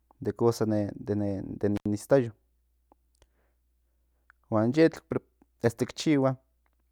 de cosa nen istayo huan yetl ki chihua